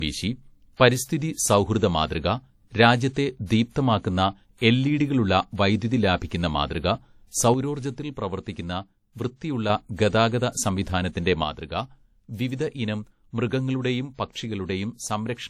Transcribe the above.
പരിസ്ഥിതിസൗഹൃദമാതൃക, രാജ്യത്തെ ദീപ്തമാക്കുന്ന എൽഇഡികളുള്ള വൈദ്യുതി ലാഭിക്കുന്ന മാതൃക, സൗരോർജത്തിൽ പ്രവർത്തിക്കുന്ന വൃത്തിയുള്ള ഗതാഗതസംവിധാനത്തിന്റെ മാതൃക, വിവിധ ഇനം മൃഗങ്ങളുടെയും പക്ഷികളുടെയും